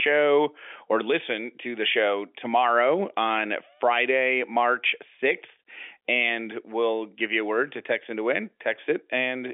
show or listen to the show tomorrow on Friday, March 6th and we'll give you a word to text in to win. Text it, and